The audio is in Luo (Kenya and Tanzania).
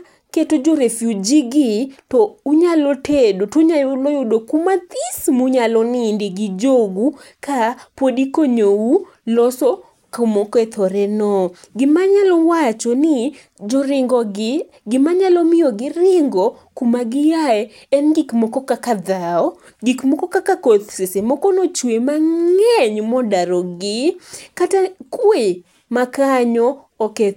keto jo refugee gi, to unyalo tedo, tunyalo yudo kuma this munyalo ninde gi jogu ka pod ikonyou loso kuma okethoreno. Gimanyalo wacho ni jo ringogi gimanyalo miyo giringo kuma giaye en gik moko kaka dhawo, gik moko kata koth seche moko nochwe mang'eny modarogi. Kata kwe ma kanyo